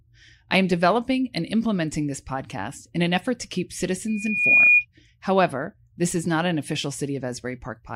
I am developing and implementing this podcast in an effort to keep citizens informed. However, this is not an official City of Asbury Park